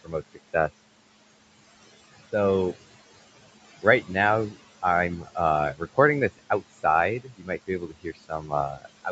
promote success. So, right now I'm uh, recording this outside. You might be able to hear some uh, outdoor